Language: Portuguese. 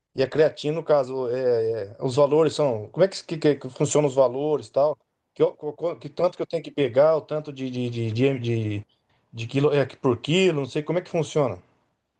E a creatina, no caso, é, é, os valores são. Como é que, que, que- que funciona os valores e tal? Que, eu- co- co- que tanto que eu tenho que pegar, o tanto de, de, de, de, de- de quilo é, por quilo, não sei como é que funciona.